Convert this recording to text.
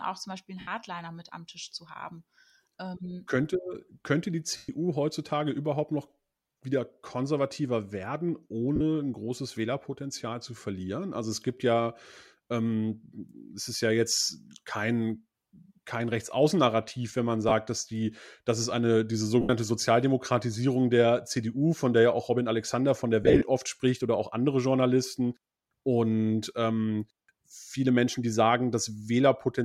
auch zum Beispiel einen Hardliner mit am Tisch zu haben. Ähm, könnte, könnte die CDU heutzutage überhaupt noch wieder konservativer werden, ohne ein großes Wählerpotenzial zu verlieren? Also es gibt ja, ähm, es ist ja jetzt kein, kein Rechtsaußen-Narrativ, wenn man sagt, dass die, dass es eine, diese sogenannte Sozialdemokratisierung der CDU, von der ja auch Robin Alexander von der Welt oft spricht oder auch andere Journalisten. Und ähm, viele Menschen, die sagen, das Wählerpotenzial,